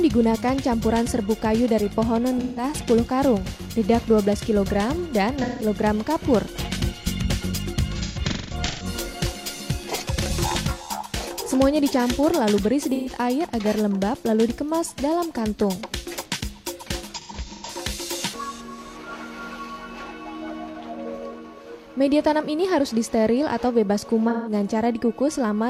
digunakan campuran serbuk kayu dari pohon non getah 10 karung, dedak 12 kg, dan kg kapur. Semuanya dicampur lalu beri sedikit air agar lembab lalu dikemas dalam kantung. Media tanam ini harus disteril atau bebas kuman dengan cara dikukus selama